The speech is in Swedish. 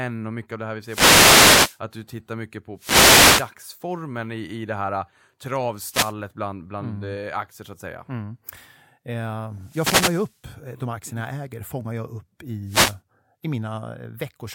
den och mycket av det här vi ser på Twitter. Att du tittar mycket på, på hur är dagsformen i, i det här äh, travstallet bland, bland mm. Äh, aktier så att säga. Mm. Ehm, jag fångar ju upp eh, de aktierna jag äger fångar jag upp i, eh, i mina eh, veckochart